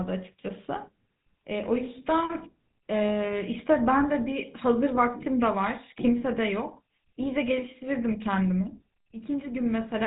açıkçası. E, o yüzden e, işte ben de bir hazır vaktim de var. Kimse de yok. İyice geliştirirdim kendimi. İkinci gün mesela